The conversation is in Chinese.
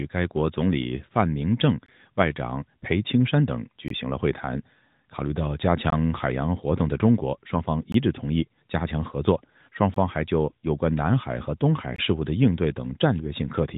该国总理范明正、外长裴青山等举行了会谈。考虑到加强海洋活动的中国，双方一致同意加强合作。双方还就有关南海和东海事务的应对等战略性课题